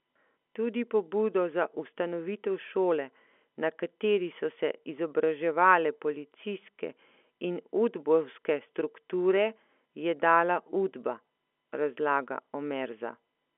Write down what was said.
Tudi pobudo za ustanovitev šole, na kateri so se izobraževale policijske in udbovske strukture, je dala Udba, razlaga Omerza.